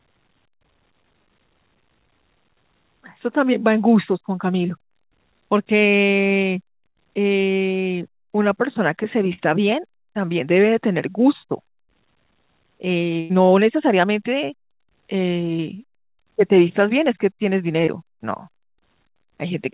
Esto también va en gustos, Juan Camilo, porque eh, una persona que se vista bien también debe de tener gusto. Eh, no necesariamente eh, que te vistas bien es que tienes dinero. No, hay gente